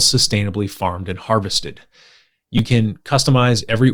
sustainably farmed and harvested. You can customize every